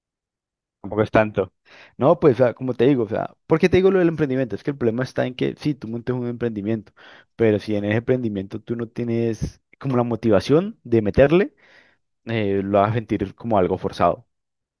tampoco es tanto. No, pues, o sea, como te digo, o sea, ¿por qué te digo lo del emprendimiento? Es que el problema está en que sí, tú montes un emprendimiento, pero si en ese emprendimiento tú no tienes como la motivación de meterle eh, lo vas a sentir como algo forzado.